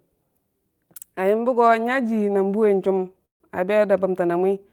a yəmbə go nyajii, na buwe chum na be a bəmtənna mwi,